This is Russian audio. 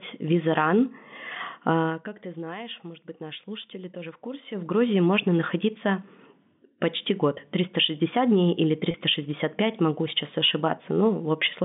визаран. А, как ты знаешь, может быть, наши слушатели тоже в курсе, в Грузии можно находиться почти год. 360 дней или 365, могу сейчас ошибаться, но в общей